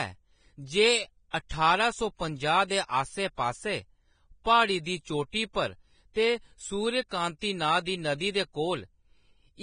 ऐ जे ठारां सौ पंजाह् दे आस्सै-पास्सै, प्हाड़ी दी चोटी पर ते सूर्यकांति नांऽ दी नदी दे कोल